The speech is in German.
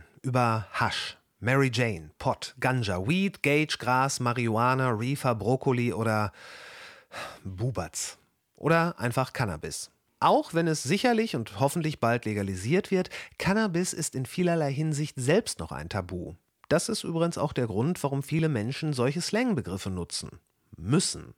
Über Hasch, Mary Jane, Pot, Ganja, Weed, Gage, Gras, Marihuana, Reefer, Brokkoli oder Bubatz. Oder einfach Cannabis. Auch wenn es sicherlich und hoffentlich bald legalisiert wird, Cannabis ist in vielerlei Hinsicht selbst noch ein Tabu. Das ist übrigens auch der Grund, warum viele Menschen solche Slangbegriffe nutzen. Müssen,